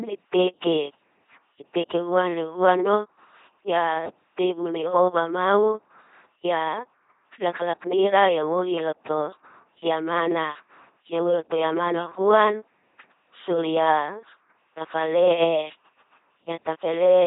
iteke. Iteke huan lehuan'no, ya tebu ne obamau, ya laklaknira ya wohi latoo. Ya mana, ya woil toyamana huan sulya. Tafale e, ya tafale